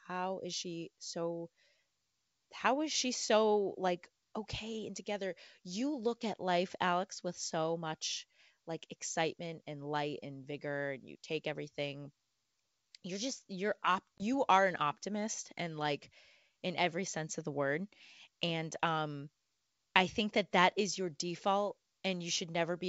how is she so how is she so like okay and together. You look at life, Alex, with so much like excitement and light and vigor, and you take everything. You're just, you're op, you are an optimist and like in every sense of the word. And, um, I think that that is your default and you should never be